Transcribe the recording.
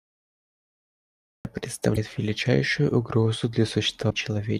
представляет величайшую угрозу для существования человечества.